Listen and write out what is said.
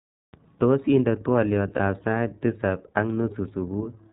Tos indenee twoliotab sait tisab ak nusu subui